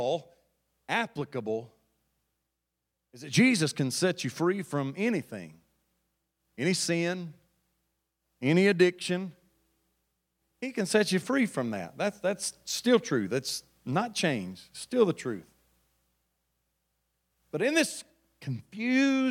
applicable, is that Jesus can set you free from anything any sin, any addiction. He can set you free from that. That's, that's still true. That's not changed. Still the truth. But in this confused,